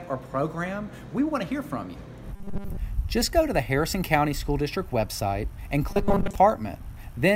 or program, we want to hear from you. Just go to the Harrison County School District website and click on Department, then